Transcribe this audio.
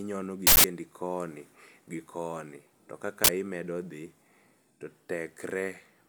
inyono gitiendi koni gi koni to kaka imedo dhi to tekre